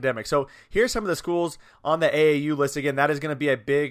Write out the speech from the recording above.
academic. So here's some of the schools on the AAU list. Again, that is going to be a big